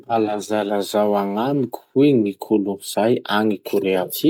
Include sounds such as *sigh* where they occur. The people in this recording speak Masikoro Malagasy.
Mba lazalazao agnamiko hoe ny kolotsay agny Kore *noise* Atsimo?